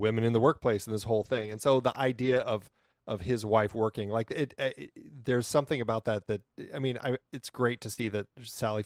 women in the workplace and this whole thing. And so the idea of of his wife working like it, it there's something about that that I mean, I, it's great to see that Sally